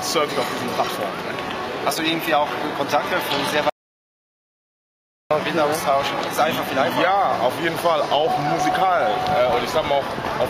surfe ich auf diesen Plattformen. Ne? hast du irgendwie auch Kontakte von sehr weit Bilder austauschen. Das ist einfach viel einfacher. Ja, auf jeden Fall, auch musikal. Äh, und ich sag mal auch auf